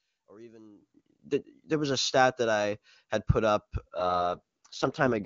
or even th- there was a stat that I had put up uh, some time